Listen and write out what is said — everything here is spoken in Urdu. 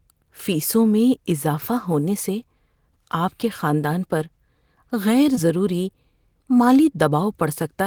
فیسوں میں اضافہ ہونے سے آپ کے خاندان پر غیر ضروری مالی دباؤ پڑ سکتا